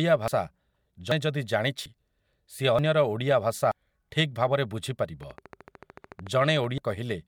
ଓଡ଼ିଆ ଭାଷା ଜଣେ ଯଦି ଜାଣିଛି ସିଏ ଅନ୍ୟର ଓଡ଼ିଆ ଭାଷା ଠିକଭାବରେ ବୁଝିପାରିବ । ଜଣେ ଓଡ଼ିଆ କହିଲେ